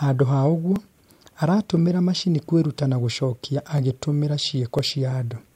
handũ ha ũgũo aratũmĩra macini kwĩruta na gũcokia agĩtumĩra ciĩko cĩa andũ